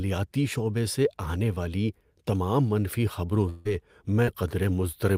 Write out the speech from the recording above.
مالیاتی شعبے سے آنے والی تمام منفی خبروں سے میں قدرے مضطرب